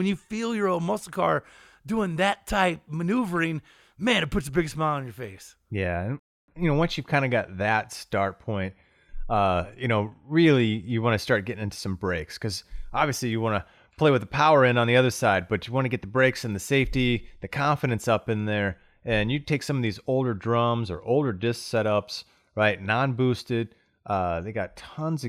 you feel your old muscle car doing that type maneuvering, man, it puts a big smile on your face. Yeah. And, you know, once you've kind of got that start point, uh, you know, really you want to start getting into some brakes because obviously you want to play with the power in on the other side, but you want to get the brakes and the safety, the confidence up in there. And you take some of these older drums or older disc setups, right? Non boosted, uh, they got tons of